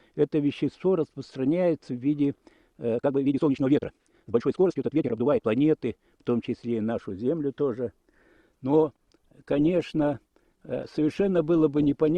Это вещество распространяется в виде, э, как бы в виде солнечного ветра. С большой скоростью этот ветер обдувает планеты, в том числе и нашу Землю тоже. Но, конечно, э, совершенно было бы непонятно,